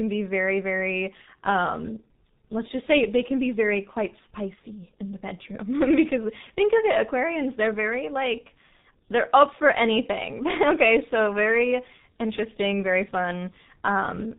be very very um let's just say they can be very quite spicy in the bedroom because think of it aquarians they're very like they're up for anything. okay, so very interesting, very fun. Um,